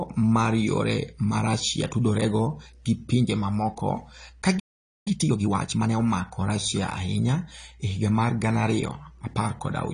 mar yore ma Russia tudorego gi pinje mamoko, ka gitiyo gi wach ma ne omako Russia ahinya e higa mar 2016